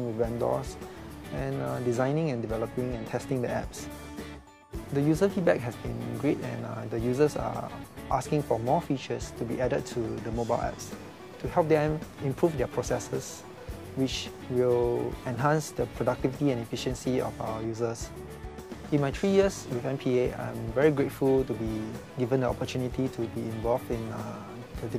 with vendors and uh, designing and developing and testing the apps. The user feedback has been great and uh, the users are asking for more features to be added to the mobile apps to help them improve their processes which will enhance the productivity and efficiency of our users. In my three years with MPA, I'm very grateful to be given the opportunity to be involved in uh, the